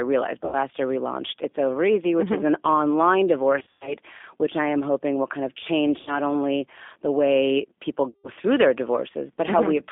realized, but last year we launched It's Over Easy, which mm-hmm. is an online divorce site, which I am hoping will kind of change only the way people through their divorces, but how mm-hmm. we